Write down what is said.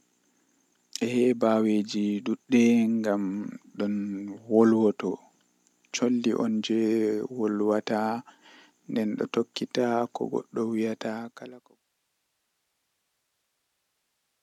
wakkati ɗuɗɗum ngam duuɓi am jotta to asendi tovi mi ɓedda ɗuuɓi miɗo mari duuɓi seɗɗa to avi mi lornita irin duuɓi man mi neeɓan